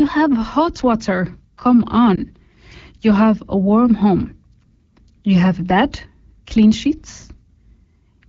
have hot water, come on. You have a warm home. You have a bed, clean sheets,